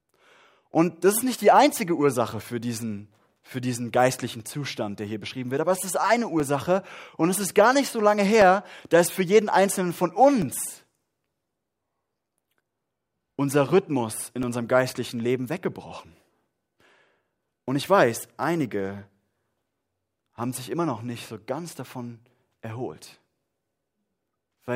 Und das ist nicht die einzige Ursache für diesen, für diesen geistlichen Zustand, der hier beschrieben wird, aber es ist eine Ursache und es ist gar nicht so lange her, da es für jeden Einzelnen von uns unser Rhythmus in unserem geistlichen Leben weggebrochen. Und ich weiß, einige haben sich immer noch nicht so ganz davon erholt.